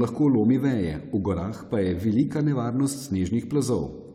lahko lomi veje, v gorah pa je velika nevarnost snežnih plazov.